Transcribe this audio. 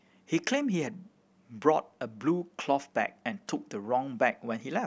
he claimed he had brought a blue cloth bag and took the wrong bag when he